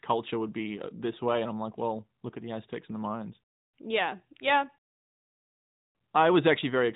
culture would be uh, this way, and I'm like, well, look at the Aztecs and the Mayans. Yeah. Yeah. I was actually very